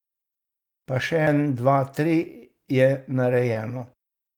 Pa še en dva tri je narejeno.